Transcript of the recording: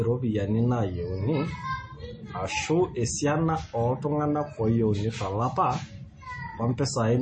ropiyiani nayeuni , ashu esiana ooltung'nak oyeuni tolapa, ompisai